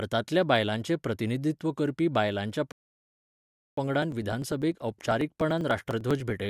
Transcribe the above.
भारतांतल्या बायलांचें प्रतिनिधित्व करपी बायलांच्या पंगडान विधानसभेक औपचारीकपणान राश्ट्रध्वज भेटयलो.